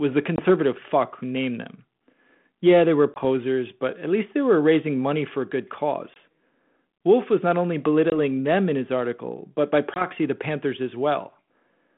was the conservative fuck who named them. Yeah, they were posers, but at least they were raising money for a good cause. Wolfe was not only belittling them in his article, but by proxy the Panthers as well.